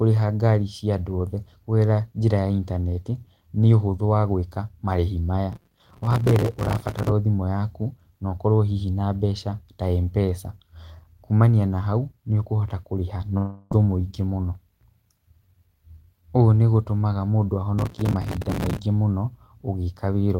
kũrĩha ngari cia andũ othe kũgerera njĩra ya intaneti nĩ ũhũthũ wa gwĩka marĩhi maya. Wa mbere ũrabatara o thimũ yaku na ũkorwo hihi na mbeca ta M-Pesa. Kumania na hau nĩ ũkũhota kũrĩha na mũingĩ mũno. Ũguo nĩ gũtũmaga mũndũ ahononkie mahinda maingĩ mũno ũgĩka wĩra